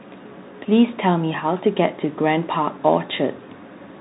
please tell me how to get to Grand Park Orchard